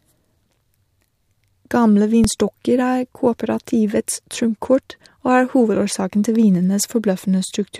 Gamle vinstokker er kooperativets trumfkort, og er hovedårsaken til vinenes forbløffende